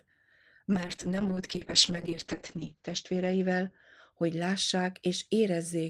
mert nem volt képes megértetni testvéreivel, hogy lássák és érezzék